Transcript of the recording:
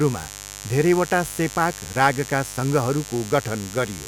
धेरैवटा सेपाक रागका सङ्घहरूको गठन गरियो।